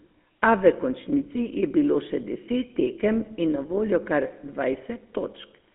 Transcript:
A v končnici je bilo še deset tekem in na voljo kar dvajset točk.